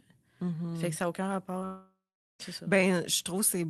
Euh, fait que ça n'a aucun rapport c'est ça. Ben, je trouve que c'est